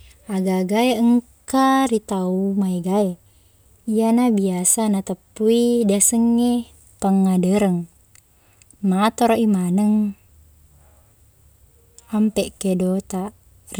aga-aga engka ri tau maega e. Iyena biasa nateppui diasengnge pangngadereng. Matoroq i maneng ampeq kedotaq